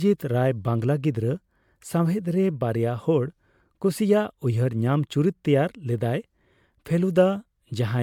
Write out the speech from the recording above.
ᱨᱟᱭ ᱵᱟᱝᱞᱟ ᱜᱤᱫᱨᱟᱽ ᱥᱟᱸᱣᱦᱮᱫ ᱨᱮ ᱵᱟᱨᱭᱟ ᱦᱚᱲ ᱠᱩᱥᱤᱭᱟᱜ ᱩᱭᱦᱟᱹᱨ ᱧᱟᱢ ᱪᱩᱨᱤᱛ ᱛᱮᱭᱟᱨ ᱞᱮᱫᱟᱭ ᱼ ᱯᱷᱮᱞᱩᱫᱟ, ᱡᱟᱸᱦᱟᱭ